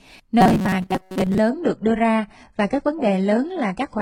nơi mà các quyết định lớn được đưa ra và các vấn đề lớn là các